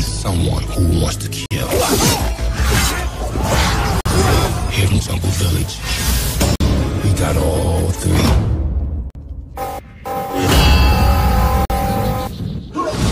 someone who wants to kill. Hidden Jungle Village, we got all three.